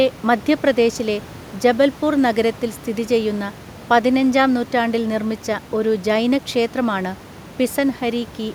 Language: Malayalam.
മധ്യപ്രദേശിലെ, ജബൽപൂർ നഗരത്തിൽ സ്ഥിതി ചെയ്യുന്ന പതിനഞ്ചാം നൂറ്റാണ്ടിൽ നിർമ്മിച്ച, ഒരു ജൈന ക്ഷേത്രമാണ് പിസൻഹരി കി